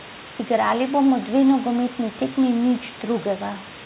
Igrali bomo dve nogometni tekmi in nič drugega.